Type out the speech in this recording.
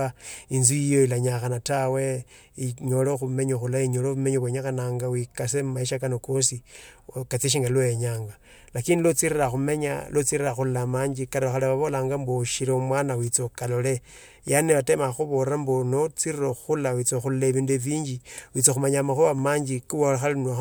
yinzu yiyo ilanyakhana tawe, ee enyole khumenya khulai enyole vumenyi khumenyekhananga wikase mu maisha kano kosi okase shingo iwa wenyanga. Lakini iwo tsinira khumenya lo tsirira khulola manji kari khale walolanga mbu oshiri omwana witsi okalole. Yaani yatama khukhuvara mbu notsira khula witsa khulola vindu vinji witsa khumanya